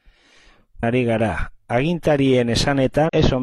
ari gara, agintarien esanetan ez